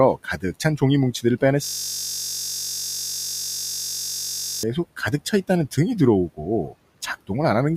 열어 가득 찬 종이 뭉치들을 빼냈습니다. 계속 가득 차 있다는 등이 들어오고 작동을 안 하는